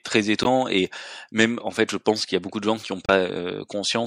très étonnant et même, en fait, je pense qu'il y a beaucoup de gens qui n'ont pas euh, conscience